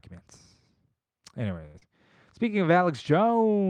documents. Anyways. Speaking of Alex Jones,